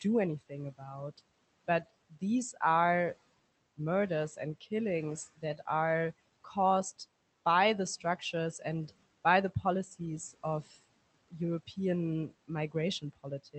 do anything about, but these are murders and killings that are caused by the structures and by the policies of European migration politics